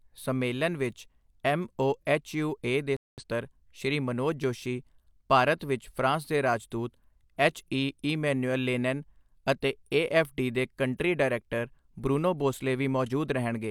ਸੰਮੇਲਨ ਵਿੱਚ ਐੱਮਓਐੱਚਯੂਏ ਦੇ ਸਕੱਤਰ ਸ਼੍ਰੀ ਮਨੋਜ ਜੋਸ਼ੀ, ਭਾਰਤ ਵਿੱਚ ਫ੍ਰਾਂਸ ਦੇ ਰਾਜਦੂਤ ਐੱਚ. ਈ. ਇਮੈਨੁਏਲ ਲੇਨੈਨ ਅਤੇ ਏਐੱਫਡੀ ਦੇ ਕੰਟ੍ਰੀ ਡਾਇਰੈਕਟਰ ਬ੍ਰੁਨੋ ਬੋਸਲੇ ਵੀ ਮੌਜੂਦ ਰਹਿਣਗੇ।